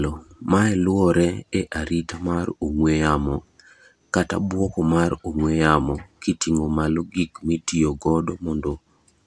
mae luorre e arita mar ong'ue yamo kata bwoko mar ong'ue yamo kiting'o malo gik mitiyo godo mondo